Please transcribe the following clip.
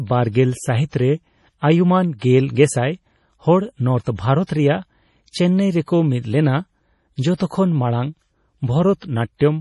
ᱵᱟᱨᱜᱮᱞ ᱥᱟᱹᱦᱤᱛᱨᱮ, ᱟᱹᱭᱩᱢᱟᱹᱱ ᱜᱮᱞ ᱜᱮᱥᱟᱭ ᱦᱚᱲ ᱱᱚᱨᱛᱷ ᱵᱷᱟᱨᱚᱛ ᱨᱮᱭᱟᱜ ᱪᱮᱱᱱᱟᱭ ᱨᱮᱠᱚ ᱢᱤᱫ ᱞᱮᱱᱟ, ᱡᱷᱚᱛᱚ ᱠᱷᱚᱱ ᱢᱟᱲᱟᱝ ᱵᱷᱚᱨᱚᱛᱱᱟᱴᱴᱚᱢ